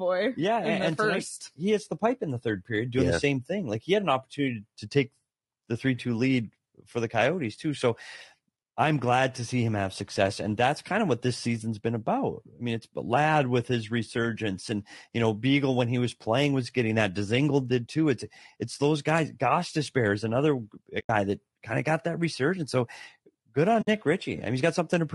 Yeah, and, and first tonight, he hits the pipe in the third period, doing yeah. the same thing. Like he had an opportunity to take the three two lead for the Coyotes too. So I'm glad to see him have success. And that's kind of what this season's been about. I mean, it's Lad with his resurgence and, you know, Beagle when he was playing was getting that. Dzingel did too. It's it's those guys. Gostisbehere is another guy that kind of got that resurgence. So good on Nick Ritchie. I mean, he's got something to